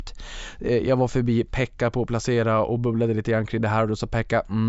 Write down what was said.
Eh, jag var förbi Pekka på att placera och bubblade lite grann kring det här och då sa Pekka, mm,